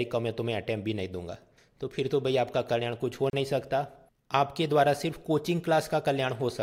कम है तो मैं अटैम्प भी नहीं दूंगा तो फिर तो भाई आपका कल्याण कुछ हो नहीं सकता आपके द्वारा सिर्फ कोचिंग क्लास का कल्याण हो